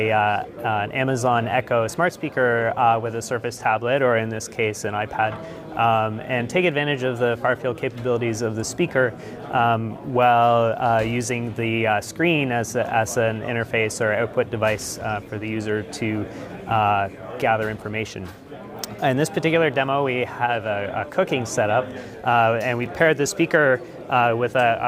uh, an Amazon Echo smart speaker uh, with a Surface tablet, or in this case, an iPad, um, and take advantage of the far-field capabilities of the speaker um, while uh, using the uh, screen as, a, as an interface or output device uh, for the user to uh, gather information. In this particular demo, we have a, a cooking setup, uh, and we paired the speaker uh, with a,